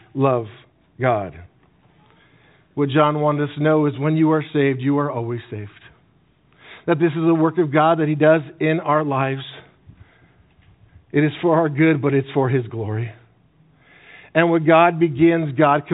love God. What John wanted us to know is when you are saved, you are always saved that this is a work of God that He does in our lives. It is for our good, but it's for His glory. And what God begins, God